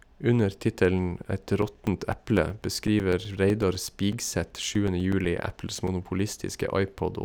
Under tittelen "Et råttent eple" beskriver Reidar Spigseth 7. juli Apples monopolistiske iPod-